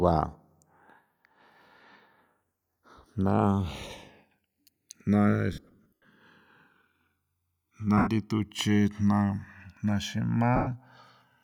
jna jnas jna ndituchi jna jna xema.